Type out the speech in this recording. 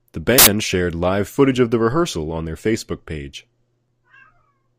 The band shared live footage of the rehearsal on their Facebook page.